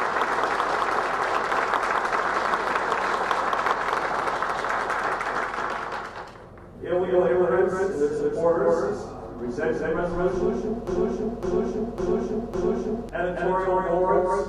immigrants and their supporters resented the resolution. Editorial boards